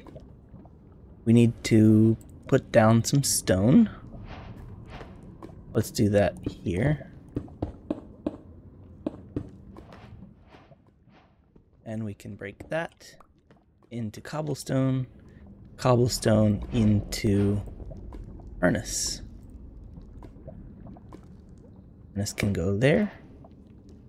we need to put down some stone. Let's do that here. And we can break that into cobblestone, cobblestone into furnace. This can go there.